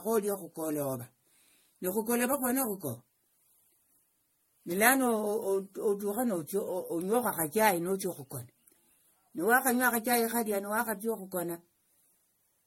kholie khukolova nokhukolova khwenokhu koo nilano ovukha notsia onywekho akhachai notsia okhukona nuwanywa akhachai khalia niwakhatsia okhukona